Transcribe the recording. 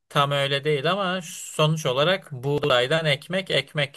tam öyle değil ama sonuç olarak buğdaydan ekmek, ekmek,